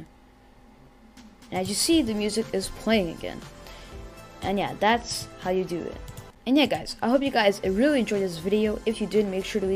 And as you see, the music is playing again. And yeah, that's how you do it. And yeah guys, I hope you guys really enjoyed this video. If you did, make sure to